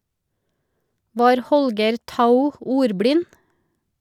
Var Holger Tou ordblind?